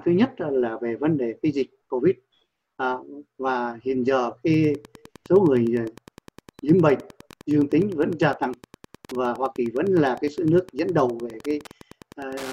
thứ nhất là về vấn đề cái dịch Covid à, và hiện giờ cái số người à, nhiễm bệnh dương tính vẫn gia tăng và Hoa Kỳ vẫn là cái nước dẫn đầu về cái à,